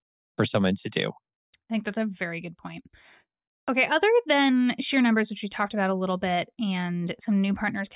for someone to do. I think that's a very good point. Okay, other than sheer numbers, which we talked about a little bit, and some new partners